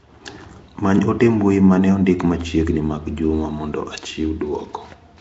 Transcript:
Many ote mbui mane ondiki machiegni mag Juma mondo achiw duoko.